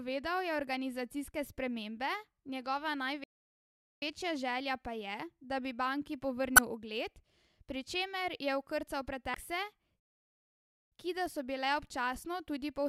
Napovedal je organizacijske spremembe, njegova največja želja pa je, da bi banki povrnil ugled, pri čemer je okrcal pretekle prakse, ki da so bile občasno tudi